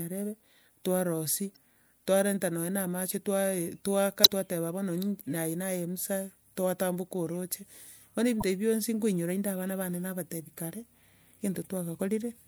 nyarebe, twarosia, twarenta nonya na amache, twae- twaaka twateba bono nyi- aye naye musa, twatamboka oroche, bono ebinto ebia bionsi koinyora inde abane bana, nabatebia kare, egento twagakorire,